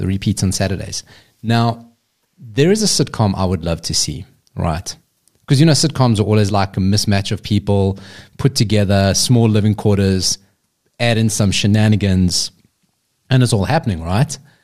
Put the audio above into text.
the repeats on Saturdays. Now, there is a sitcom I would love to see, right? Because, you know, sitcoms are always like a mismatch of people put together, small living quarters, add in some shenanigans, and it's all happening, right?